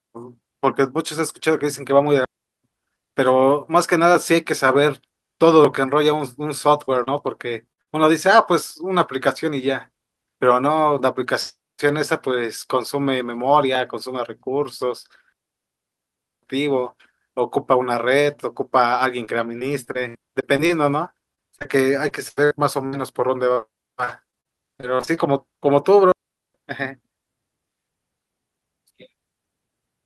porque muchos he escuchado que dicen que va muy de la pero más que nada sí hay que saber todo lo que enrolla un, un software, ¿no? Porque uno dice, ah, pues una aplicación y ya, pero no, la aplicación esa pues consume memoria, consume recursos, operativo, ocupa una red, ocupa alguien que la administre, dependiendo, ¿no? O sea que hay que saber más o menos por dónde va. Pero sí, como, como tú, bro.